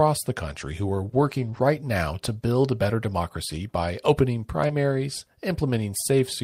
the country who are working right now to build a better democracy by opening primaries, implementing safe,